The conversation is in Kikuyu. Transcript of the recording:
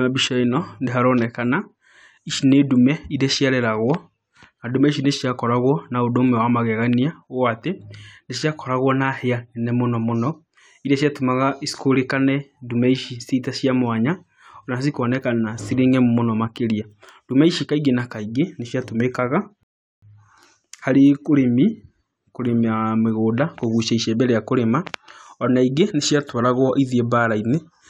wa mbica ĩno nĩ haronekana ici nĩ ndume irĩa ciareragwo. Na ndume ici nĩ ciakoragwo na ũndũ ũmwe wa magegania ũũ atĩ, nĩ ciakoragwo na hĩa nene mũno mũno, irĩa ciatũmaga cikũrĩkane ndume ici ciĩ ta mwanya, na cikonekana cirĩ ngemu mũno makĩria. Ndume ici kaingĩ na kaingĩ nĩ ciatũmĩkaga harĩ ũrĩmi, kũrĩma mĩgũnda, kũgucia icembe rĩa kũrĩma, ona ingĩ nĩ ciatwaragwo ithiĩ mbara-inĩ